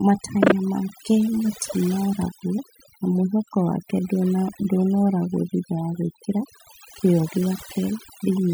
matanya make matinaũragwo, na mwĩhoko wake ndũnoragwo thutha wa gwĩkĩra kĩo gĩake thĩinĩ